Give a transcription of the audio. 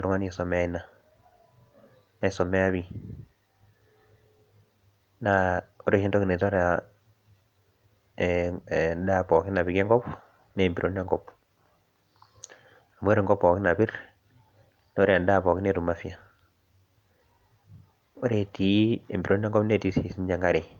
oltung'ani aisomea ina naisomea pii naa ore oshi entoki naitore uh eh endaa pooki napiki enkop naa empiron enkop amu ore enkop pookin napirr nore endaa pookin netum afya ore etii empiron enkop netii sii sininye enkare